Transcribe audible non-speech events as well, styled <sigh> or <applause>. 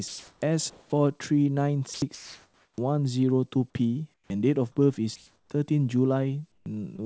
is S four three nine six one zero two P and date of birth is thirteen July <hesitation> one